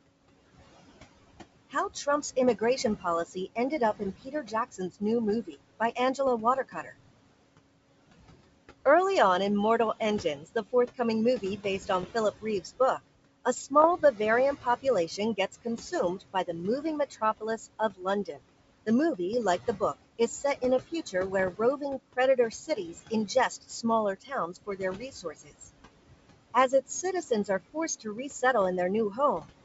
How Trump's Immigration Policy Ended Up in Peter Jackson's New Movie by Angela Watercutter. Early on in Mortal Engines, the forthcoming movie based on Philip Reeve's book, a small Bavarian population gets consumed by the moving metropolis of London. The movie, like the book, is set in a future where roving predator cities ingest smaller towns for their resources. As its citizens are forced to resettle in their new home,